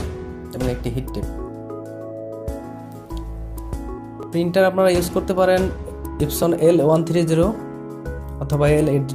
এবং একটি heat tape printer আপনারা ইউজ করতে পারেন Epson L one three zero অথবা এল এইট